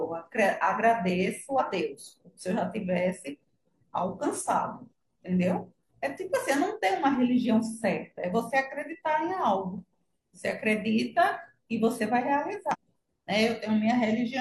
eu acre- agradeço a Deus. Se eu já tivesse alcançado, entendeu? É tipo assim, não tem uma religião certa, é você acreditar em algo. Você acredita e você vai realizar. né? Eu tenho minha religião,